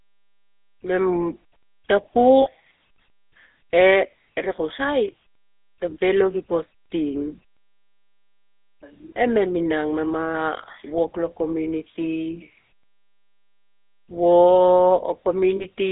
mem tapuk e mem kusai ta bel gi ba ting e mem minang mama wok lo komuniti wo a komuniti